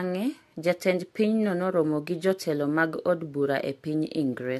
Bang’e, jatend pinyno noromo gi jotelo mag od bura e piny Ingresa,